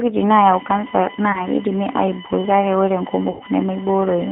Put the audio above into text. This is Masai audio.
tokitin naayau kansa naaa keidimi aibooi, kake ore nkumok nemeibooroyu.